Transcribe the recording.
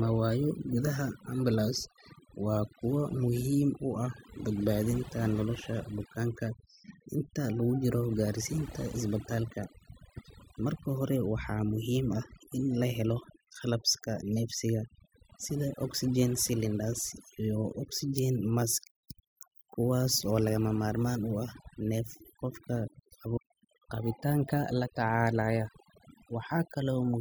lagamawaayo gudhaha ambalaasta waa kuwa muhiim uah badbaadhinta nolosha bukaanka inta lagujiro gaarsinta isbataalka. Marka hore waxaa muhiimah in lahelo qalabka neefsiga sidha oxygen cylinders iyo oxygen mask, kuwaas oo lagamamarmaan uax neef qofka qabo qabitaanka latacaalaya. Waxaa kale oo